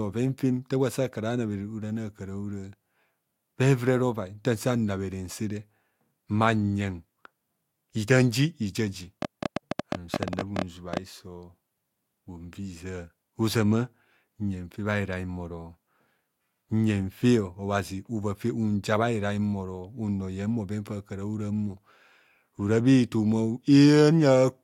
bhoven fem nta sakara nabhere orani akara bhora. bhevurere ovai nta sa nnabhere nsere mmanye itamji ijaji sana bhinzubha hiso bhinviza ozama nyen fe bhabhirai mmoro nye fe obhazi ova fe unja bhaira mmoro nno yen bhoven fakara bhoramoora bhetoma ehnya